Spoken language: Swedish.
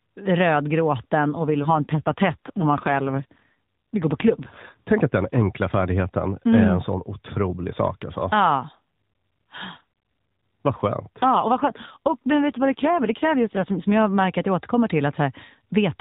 rödgråten och vill ha en tätt tätt och man själv vill gå på klubb. Tänk att den enkla färdigheten mm. är en sån otrolig sak. Alltså. Ja. Vad skönt. Ja, och vad skönt. Och, men vet du vad det kräver? Det kräver just det där som, som jag märker att jag återkommer till, att så här, veta